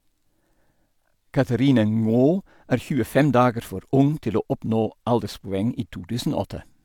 Catherine Ngo er 25 dager for ung til å oppnå alderspoeng i 2008.